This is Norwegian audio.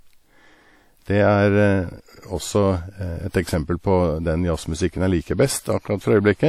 Det er også et eksempel på den jazzmusikken jeg liker best akkurat for øyeblikket.